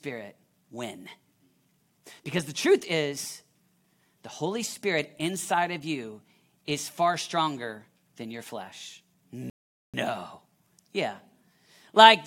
Spirit, win. Because the truth is, the Holy Spirit inside of you is far stronger than your flesh. No. Yeah. Like